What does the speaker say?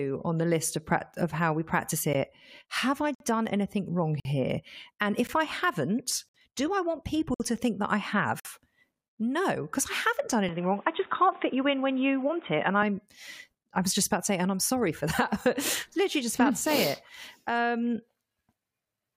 on the list of, pra- of how we practice it have i done anything wrong here and if i haven't do i want people to think that i have no because i haven't done anything wrong i just can't fit you in when you want it and i'm i was just about to say and i'm sorry for that literally just about to say it um